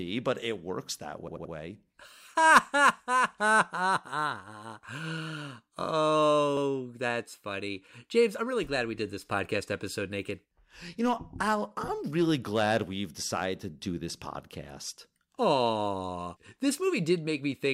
be, but it works that way. oh, that's funny. James, I'm really glad we did this podcast episode naked. You know, Al, I'm really glad we've decided to do this podcast. Aw. This movie did make me think